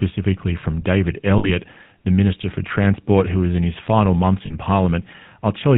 specifically from David Elliott, the Minister for Transport, who is in his final months Parliament. I'll tell